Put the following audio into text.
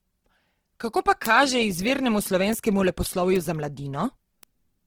Kako pa kaže izvirnemu slovenskemu leposlovju za mladino?